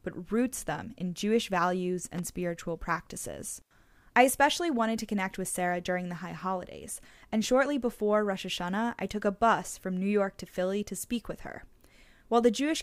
but roots them in Jewish values and spiritual practices. I especially wanted to connect with Sarah during the high holidays, and shortly before Rosh Hashanah, I took a bus from New York to Philly to speak with her. While the Jewish